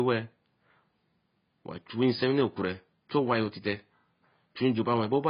weeh wa chaey eku-nsewine kure chue owayo tite chuba wesen obobari,